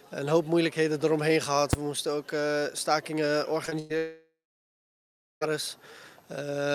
een hoop moeilijkheden eromheen gehad. We moesten ook eh, stakingen organiseren salaris. Eh,